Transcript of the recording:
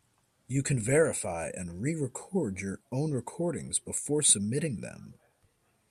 You can verify and re-record your own recordings before submitting them.